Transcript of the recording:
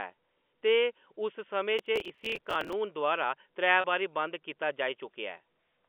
ऐ ते उस समें च इस्सी कनून द्वारा त्रै बारी बंद कीता जाई चुकेआ ऐ।